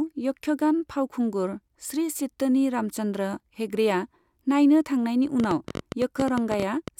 यक्षगान फावखुंगुर श्री चित्तनी रामचन्द्र हेगड़ेआ नायनो थांनायनि उनाव यक्षरंगाया